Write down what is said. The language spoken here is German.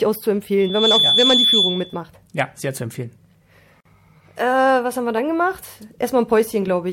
zu empfehlen, wenn man, auf, ja. wenn man die Führung mitmacht. Ja, sehr zu empfehlen. Äh, was haben wir dann gemacht? Erstmal ein Päuschen, glaube